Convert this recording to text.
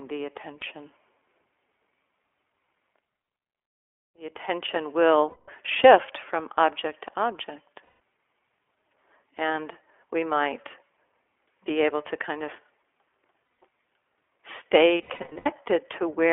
the attention. The attention will shift from object to object. And we might be able to kind of stay connected to where